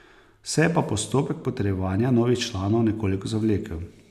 Se je pa postopek potrjevanja novih članov nekoliko zavlekel.